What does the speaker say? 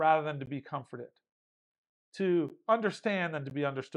rather than to be comforted, to understand than to be understood,